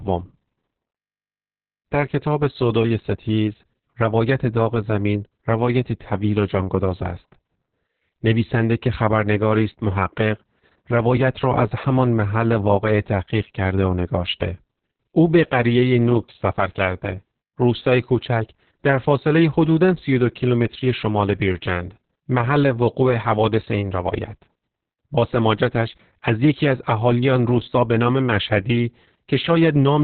در کتاب صدای ستیز روایت داغ زمین روایتی طویل و جانگداز است نویسنده که خبرنگاری است محقق روایت را از همان محل واقع تحقیق کرده و نگاشته او به قریه نوک سفر کرده روستای کوچک در فاصله حدوداً 32 کیلومتری شمال بیرجند محل وقوع حوادث این روایت با سماجتش از یکی از اهالی آن روستا به نام مشهدی که شاید نامی